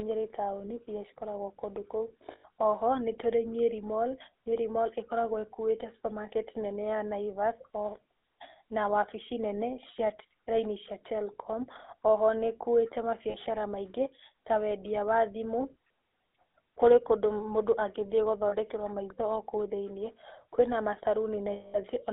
Nyĩrĩ taũni, iria cikoragwo kũndũ kũu. Oho, nĩtũrĩ Nyeri mall, Nyeri mall ĩkoragwo ĩkuĩte supermarket nene ya naivas, na wabici nene cia raini cia Telcom, oho nĩ ĩkuĩte mabiacara maingĩ, ta wendia wa thimũ, kũrĩ kũndũ mũndũ angĩthiĩ gũthondekerwo maitho okũu thĩiniĩ, kwĩna macaruni na inyothi,